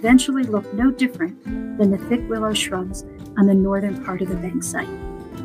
eventually look no different than the thick willow shrubs on the northern part of the bank site.